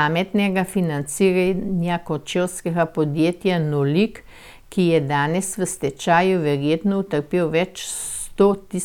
financiranja kočevskega podjetja Nolik, ki je danes v stečaju, verjetno utrpel več sto